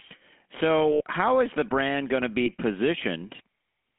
So, how is the brand going to be positioned?